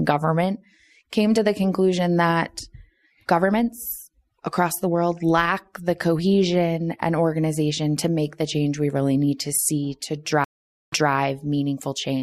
government came to the conclusion that governments across the world lack the cohesion and organization to make the change we really need to see to drive meaningful change